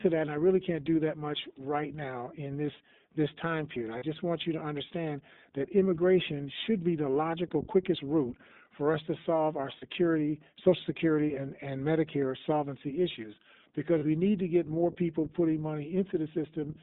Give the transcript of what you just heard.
to that, and I really can't do that much right now in this this time period. I just want you to understand that immigration should be the logical, quickest route for us to solve our security, Social Security, and, and Medicare solvency issues because we need to get more people putting money into the system